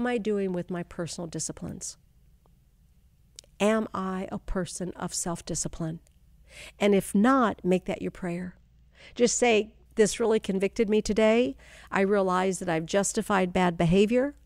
am I doing with my personal disciplines? Am I a person of self discipline? And if not, make that your prayer. Just say, This really convicted me today. I realize that I've justified bad behavior.